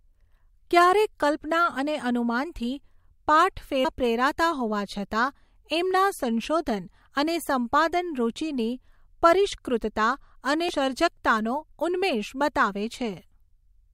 ક્યારેક કલ્પના અને અનુમાનથી પાઠ ફેરફારમાં પ્રેરાતા હોવા છતાં એમના સંશોધન અને સંપાદન રુચિની પરિષ્કૃતતા અને સર્જકતાનો ઉન્મેષ બતાવે છે.